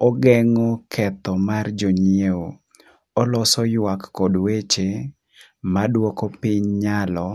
Ogeng'o ketho mar jonyiewo ,oloso ywak kod weche maduoko piny nyalo